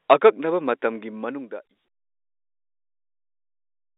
ꯑꯀꯛꯅꯕ ꯃꯇꯝꯒꯤ ꯃꯅꯨꯡꯗ ꯌꯥꯔꯤꯕ ꯃꯈꯩ ꯈꯨꯠꯌꯦꯛꯁꯤꯡ ꯈꯣꯝꯖꯤꯜꯂꯨ꯫